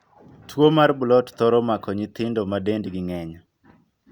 Tuo mar blount thoro mako nyithindo ma dend gi ng'eny.